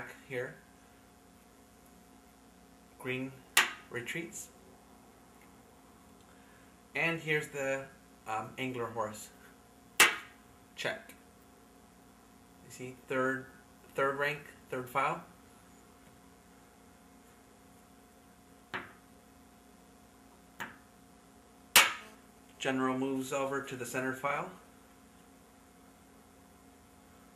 here. Green retreats. And here's the um, angler horse. Check. You see, third, third rank, third file. General moves over to the center file.